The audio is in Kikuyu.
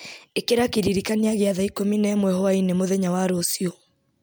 ĩkĩra kĩririkania gĩa thaa ikũmi na ĩmwe hwaĩ-inĩ mũthenya wa rũciũ